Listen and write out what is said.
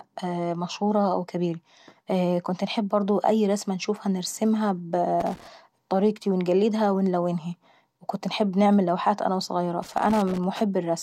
مشهورة وكابيري. كنت انحب برضه أي رسمة نرسمها بطريقتي ونقلدها ونلونهي، وكنت انحب نعمل لوحات انا وظغيرة. فأنا من محبي